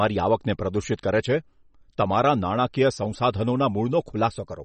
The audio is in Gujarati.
તમારી આવકને પ્રદૂષિત કરે છે? તમારા નાણાકીય સંસાધનોના મૂળનો ખુલાસો કરો.